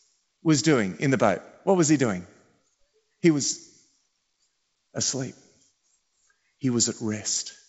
was doing in the boat? What was he doing? He was asleep. He was at rest.